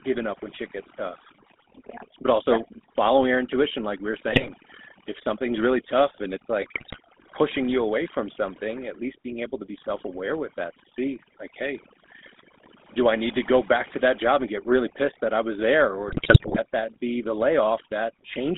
giving up when shit gets tough. Yeah. But also Definitely. following your intuition, like we are saying, if something's really tough and it's like pushing you away from something, at least being able to be self aware with that to see, like, hey, do I need to go back to that job and get really pissed that I was there or just let that be the layoff that changes